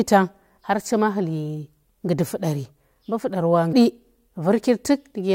pitang har chema khul ye ngudi fuderi mbu fudar wa ngudi virkir tuk nu ge